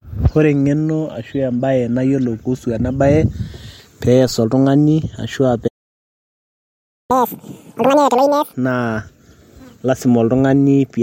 Ore eng'eno ashu ebae nayiolo kuhusu enabae, pees oltung'ani, ashua pees oltung'ani yoyote oyieu nees, na lasima oltung'ani